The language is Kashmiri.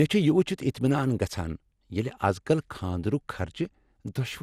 چھ یہ وٕچھتھ اطمینان گژھان ییٚلہ از کل کھاندرک خرچہٕ دۄشوٕے